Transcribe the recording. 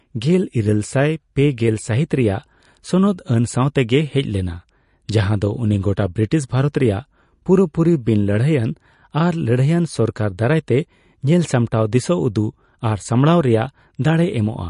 ᱜᱮᱞᱤᱨᱟᱹᱞ ᱥᱟᱭ ᱯᱮᱜᱮᱞ ᱯᱮ ᱥᱟᱹᱦᱤᱛ ᱨᱮᱭᱟᱜ ᱥᱚᱱᱚᱫᱽ ᱟᱹᱱ ᱥᱟᱣᱛᱮᱜᱮ ᱦᱮᱡ ᱞᱮᱱᱟ, ᱡᱟᱦᱟᱸ ᱫᱚ ᱩᱱᱤ ᱜᱚᱴᱟ ᱵᱨᱤᱴᱤᱥ ᱵᱷᱟᱨᱚᱛ ᱨᱮᱭᱟᱜ ᱯᱩᱨᱟᱹᱯᱩᱨᱤ ᱵᱤᱱ ᱞᱟᱹᱲᱦᱟᱹᱭᱟᱱ ᱟᱨ ᱞᱟᱹᱲᱦᱟᱹᱭᱟᱱ ᱥᱚᱨᱠᱟᱨ ᱫᱟᱨᱟᱭᱛᱮ, ᱧᱮᱞ ᱥᱟᱢᱴᱟᱣ, ᱫᱤᱥᱟᱹ ᱩᱫᱩᱜ ᱟᱨ ᱥᱟᱢᱵᱲᱟᱣ ᱨᱮᱭᱟᱜ ᱫᱟᱲᱮᱭ ᱮᱢᱚᱜᱼᱟ